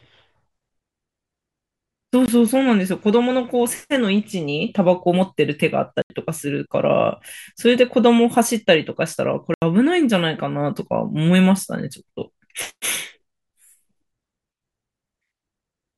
そうそうそうなんですよ。子供のこう背の位置にタバコを持ってる手があったりとかするから、それで子供を走ったりとかしたら、こ危ないんじゃないかなとか思いましたね、ちょっと。